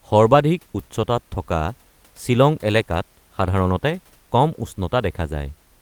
সৰ্বাধিক উচ্চতাত থকা শ্বিলং এলেকাত সাধাৰণতে কম উষ্ণতা দেখা যায়।